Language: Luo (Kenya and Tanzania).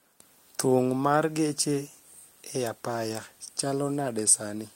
Thung' mar geche e apaya chalo nade sani